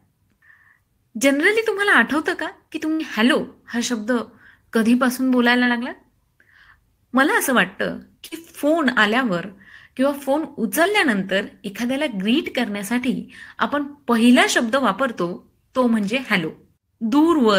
generally तुम्हाला आठवतं का की तुम्ही हॅलो हा शब्द कधीपासून बोलायला लागलात मला असं वाटतं की फोन आल्यावर किंवा फोन उचलल्यानंतर एखाद्याला ग्रीट करण्यासाठी आपण पहिला शब्द वापरतो तो म्हणजे हॅलो दूरवर